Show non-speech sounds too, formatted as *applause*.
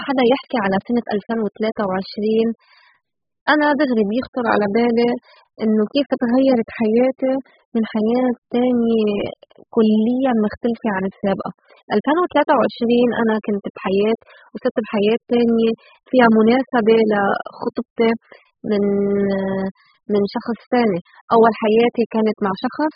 حدا يحكي على سنة الألفين وتلاته وعشرين أنا دغري بيخطُر على بالي إنّو كيف تغيّرت حياتي من حياة تانية كُليّاً مختلفة عن السّابقة. ألفين وتلاته وعشرين أنا كنت بحياة وصرت بحياة تانية فيا مُناسبة لا خطبتي من- *hesitation* من شخص تاني. أوّل حياتي كانت مع شخص